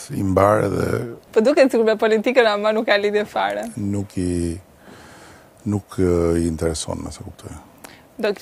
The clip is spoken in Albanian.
imbare dhe... Po duke të me politikën, ama nuk ka lidhje fare. Nuk i... Nuk i intereson, se kuptojë. Do kështë